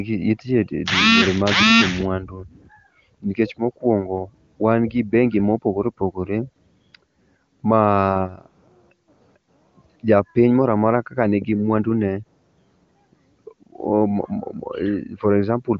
e it ji kuom yore mag rito mwandu ,nikech mokuongo wan gi bengi mopogore opogore ma japiny moro amora kaka nigi mwandu ne for example mar